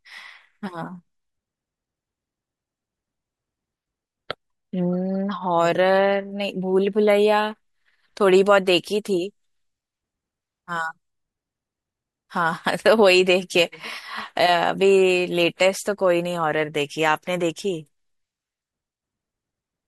हाँ हॉरर नहीं भूल भुलैया थोड़ी बहुत देखी थी हाँ हाँ तो वही देखिए अ, अभी लेटेस्ट तो कोई नहीं हॉरर देखी आपने देखी